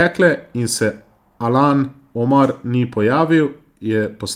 tekle in se Alan Omar ni pojavil, je